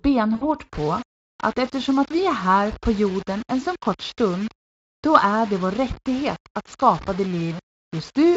benhårt på att eftersom att vi är här på jorden en så kort stund, då är det vår rättighet att skapa det liv just du